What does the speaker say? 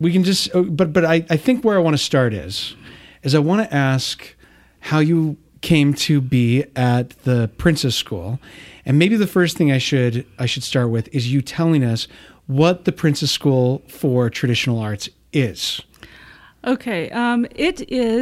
we can just. Oh, but but I, I think where I want to start is, is I want to ask how you came to be at the Prince's School. And maybe the first thing I should I should start with is you telling us what the Prince's School for Traditional Arts is. Okay, um, it is